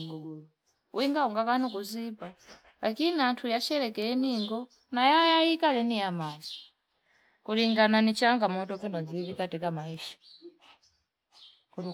mgogoro winga unga kwanu kuziipa lakin natuu washerekee ningo nayayaaiki kalonia masi kulingana nichanga moto zili katika maisha kulu